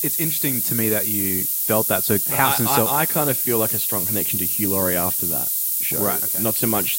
it's interesting to me that you felt that. So House I, himself, I, I kind of feel like a strong connection to Hugh Laurie after that show. Right. Okay. Not so much